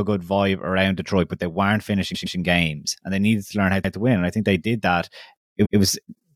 good vibe around Detroit, but they weren't finishing games and they needed to learn how to win. And I think they did that. It was